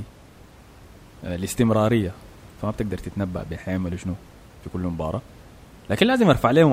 آه، الاستمراريه فما بتقدر تتنبا بيحيعملوا شنو في كل مباراه لكن لازم ارفع لهم